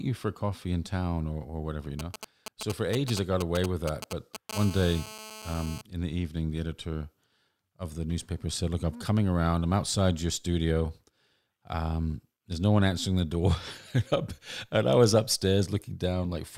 you for coffee in town, or or whatever you know. So for ages, I got away with that. But one day um, in the evening, the editor of the newspaper said, "Look, I'm coming around. I'm outside your studio. Um, there's no one answering the door." and I was upstairs looking down like